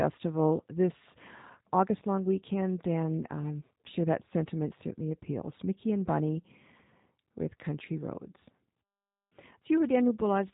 Festival this August long weekend, then I'm sure that sentiment certainly appeals. Mickey and Bunny with Country Roads. Z juhodenu bola s